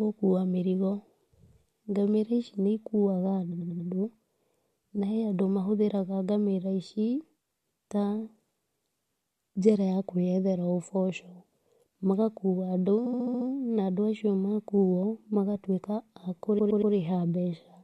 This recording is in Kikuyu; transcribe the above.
gũkua mĩrigo, ngamĩra ici nĩ ikuaga andũ, na he andũ mahũthĩraga ngamĩra ici, ta njĩra ya kwĩyethera ũboco, magakua andũ , na andũ acio makuo magatuĩka akũrĩha mbeca.